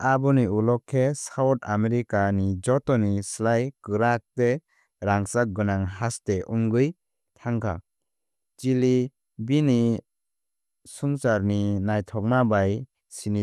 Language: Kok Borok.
aboni ulo khe South America ni jotoni slai kwrak tei rangchak gwnang haste wngwi thangkha. Chili bini swngcharni naithokma bai sinijak